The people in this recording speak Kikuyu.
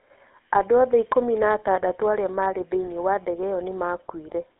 Andũ othe ikũmi na atandatũ arĩa maarĩ thĩinĩ wa ndege ĩyo nĩ maakuire.